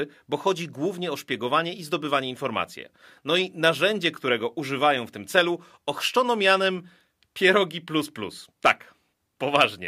bo chodzi głównie o szpiegowanie i zdobywanie informacji. No i narzędzie, którego używają w tym celu, ochrzczono mianem pierogi plus plus. Tak, Poważnie.